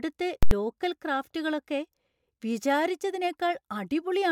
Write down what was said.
ഇവിടുത്തെ ലോക്കൽ ക്രാഫ്റ്റുകളൊക്കെ വിചാരിച്ചതിനേക്കാൾ അടിപൊളിയാണല്ലോ!